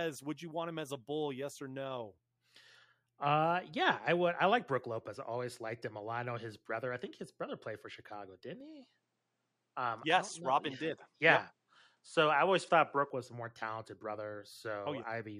would you want him as a bull? Yes or no? Uh, yeah, I would. I like Brook Lopez. I always liked him. Milano, his brother. I think his brother played for Chicago, didn't he? Um, yes, Robin did. Yeah. yeah. So I always thought Brook was a more talented brother. Oh, so oh, yeah. I'd be